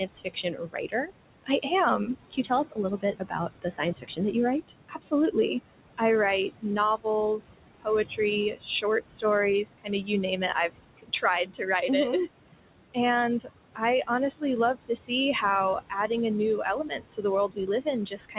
fiction writer. I am. Can you tell us a little bit about the science fiction that you write? Absolutely. I write novels, poetry, short stories, kind of you name it. I've tried to write it. Mm-hmm. And I honestly love to see how adding a new element to the world we live in just kind of